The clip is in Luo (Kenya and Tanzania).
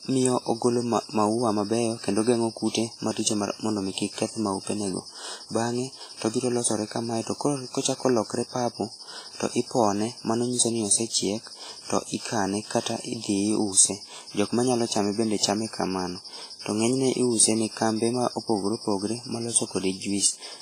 miyo ogolo maua mabeyo kendo geng'o kute maricho mar mondo omii kik keth maupe nego bang'e to obirolosore kamae to kochako lokre purple to ipone mano nyiso ni osechiek to ikane kata idhii iuse, jokma nyalo chame bende chame kamano to ng'enyne iuse ne kambe ma opogore opogore maloso kode juice